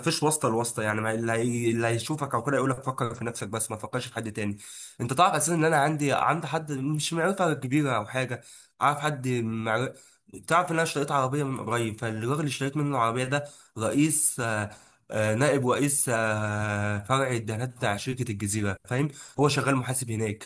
مفيش واسطه لواسطه يعني ما اللي هي- اللي هيشوفك او كده يقول لك فكر في نفسك بس ما تفكرش في حد تاني انت تعرف اساسا ان انا عندي عندي حد مش معرفه كبيره او حاجه اعرف حد معر... تعرف ان انا اشتريت عربيه من قريب فالراجل اللي اشتريت منه العربيه ده رئيس آه، آه، نائب رئيس آه، فرع الدهانات بتاع شركه الجزيره فاهم هو شغال محاسب هناك